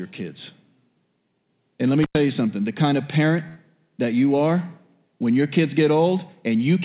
your kids. And let me you something the kind of parent that you are, when your kids get old and you